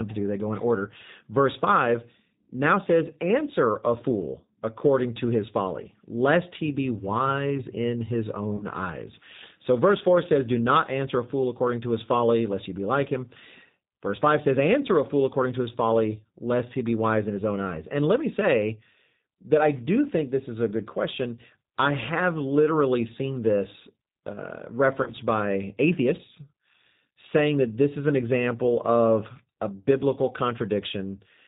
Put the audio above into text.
to do, they go in order. Verse 5 now says, Answer a fool according to his folly, lest he be wise in his own eyes. So verse 4 says, Do not answer a fool according to his folly, lest you be like him. Verse 5 says, Answer a fool according to his folly, lest he be wise in his own eyes. And let me say that I do think this is a good question. I have literally seen this uh, referenced by atheists saying that this is an example of a biblical contradiction